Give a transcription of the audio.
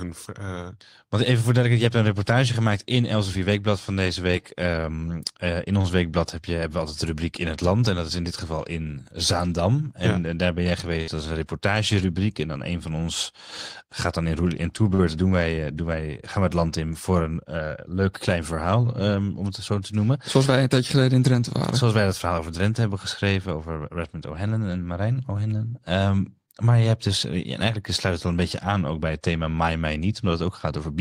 eh, Want even voor ik. je hebt een reportage gemaakt in Elsevier Weekblad van deze week. Ehm, eh, in ons weekblad heb je, hebben we altijd de rubriek In het Land. En dat is in dit geval in Zaandam. En, en eh, daar ben jij geweest als een reportagerubriek. En dan een van ons gaat dan in, in Tourbeurt, doen wij, doen wij, gaan we het land in voor een leuk klein verhaal, ehm, om het zo te noemen. Zoals wij een tijdje geleden in Drenthe waren. Zoals wij dat verhaal over Drenthe hebben geschreven, over Redmond O'Hanlon en Marijn O'Hanlon. Ehm, maar je hebt dus, eh, en eigenlijk sluit het wel een beetje aan ook bij het thema Mij, Mij Niet, omdat het ook gaat over